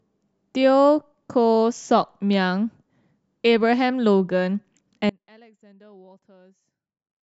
Teo Koh Sock Miang Abraham Logan and